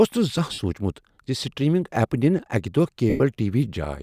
اوس نہٕ زانٛہہ سوٗنٛچمت ز سٹریمنگ ایپہٕ نن اکہ دۄہ کیبل ٹی وی ہٕچ جاے۔